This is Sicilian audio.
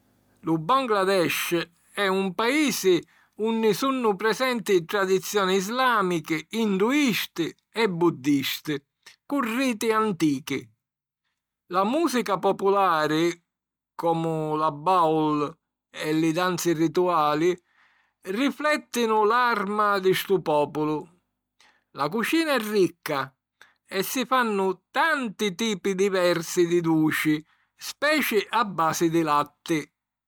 Lu Bangladesh è un paisi unni sunnu presenti tradizioni islàmichi, induisti e buddisti, cu riti antichi. La mùsica populari, comu la Baul e li danzi rituali, riflèttinu l’arma di stu pòpulu. La cucina è ricca e si fannu tanti tipi diversi di duci, speci a basi di latti.